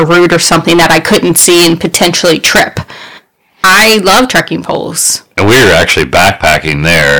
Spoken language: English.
root or something that I couldn't see and potentially trip. I love trekking poles. And we were actually backpacking there.